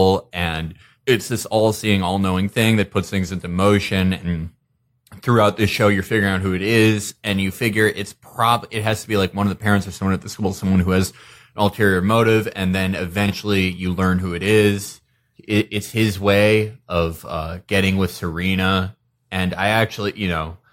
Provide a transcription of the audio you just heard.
and it's this all-seeing, all-knowing thing that puts things into motion. And throughout this show, you're figuring out who it is, and you figure it's prob it has to be like one of the parents or someone at the school, someone who has an ulterior motive, and then eventually you learn who it is. It, it's his way of uh, getting with Serena, and I actually, you know,